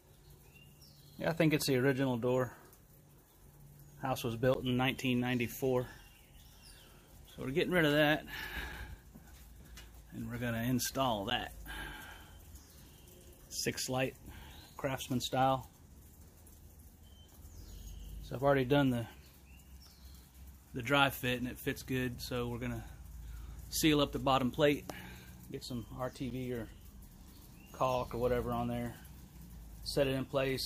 Yeah, I think it's the original door. House was built in 1994. So we're getting rid of that and we're gonna install that. Six light craftsman style. So I've already done the the dry fit and it fits good so we're gonna seal up the bottom plate get some RTV or caulk or whatever on there set it in place